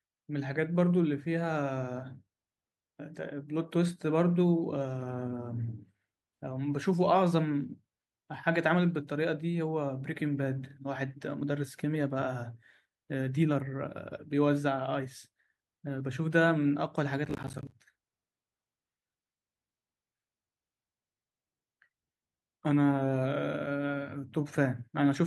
من الحاجات برضو اللي فيها بلوت تويست برضو آه، آه، بشوفه أعظم حاجة اتعملت بالطريقة دي هو بريكنج باد واحد مدرس كيمياء بقى آه، ديلر آه، بيوزع آيس آه، بشوف ده من أقوى الحاجات اللي حصلت أنا آه، توب فان أنا شفت